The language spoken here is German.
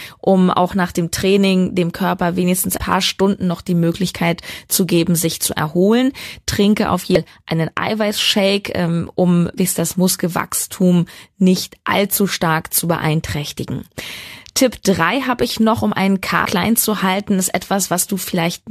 um auch nach dem Training dem Körper wenigstens paar Stunden noch die Möglichkeit zu geben, sich zu erholen. Trinke auf jeden einen Eiweißshake, ähm, um möglichst das Muskelwachstum nicht allzu stark zu beeinträchtigen. Tipp drei habe ich noch, um einen Kater klein zu halten, ist etwas, was du vielleicht